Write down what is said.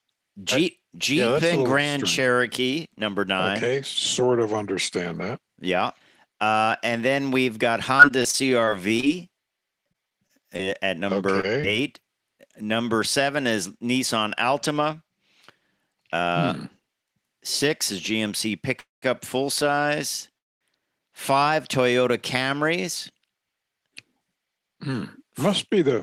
Jeep, Jeep yeah, and Grand strange. Cherokee, number nine. Okay, sort of understand that. Yeah. Uh, and then we've got Honda CRV eh, at number okay. eight. Number seven is Nissan Altima. Uh, hmm. Six is GMC pickup full size. Five Toyota Camrys. Hmm. Must be the,